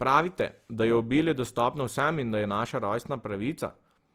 Pravite, da je obilje dostopno vsem in da je naša rojstna pravica.